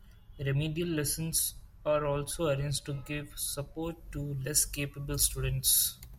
Remedial lessons are also arranged to give support to less capable students.